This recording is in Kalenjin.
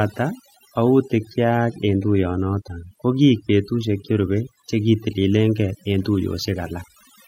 autik cheyach eng tuiyinotok kokiek betusiek cherube che kitililikegei eng tuiyosiek alak